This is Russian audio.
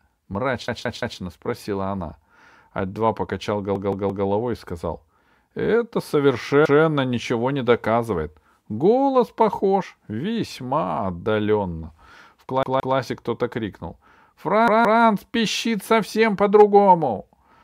— мрачно спросила она. Альт-2 покачал головой и сказал. «Это совершенно ничего не доказывает. Голос похож, весьма отдаленно». В классе кто-то крикнул. «Франц пищит совсем по-другому!»